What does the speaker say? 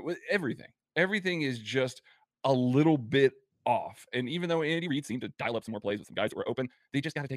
know everything. Everything is just a little bit off. And even though Andy Reid seemed to dial up some more plays with some guys that were open, they just got to take